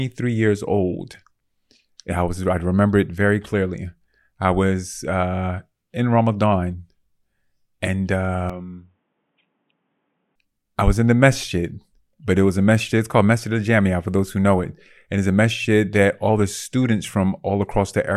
23 years old, I was I remember it very clearly I was uh, in Ramadan and um, I was in the masjid, but it was a masjid. It's called Masjid al Jamia for those who know it. And it's a masjid that all the students from all across the